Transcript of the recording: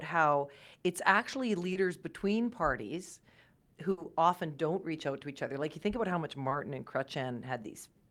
how it's actually leaders between parties who often don't reach out to each other. Like you think about how much Martin and Chrétien had these